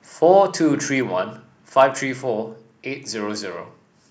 four two three one five three four eight zero zero